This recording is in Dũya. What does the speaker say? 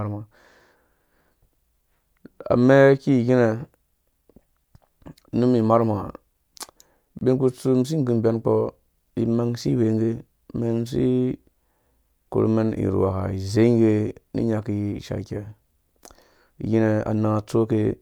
mum amɛk aki ighinɛ̃ unum imar uma hã ubin imang isi iwengge umɛn isi ikurhu mɛn irhuwa ha izei ngge inyaki iyi ishaikɛ ighinɛ ananga atsoke,